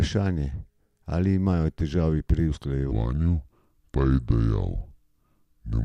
vprašanje, ali imajo težave pri usklajevanju, pa je dejal: "Ne